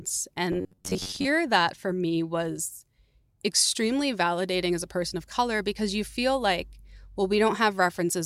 And to hear that for me was extremely validating as a person of color because you feel like well, we don't have references,